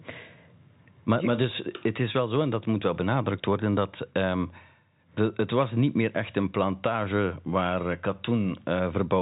maar, dus, het is wel zo, en dat moet wel benadrukt worden, dat ehm, de, het was niet meer echt een plantage waar eh, katoen eh, verbouwd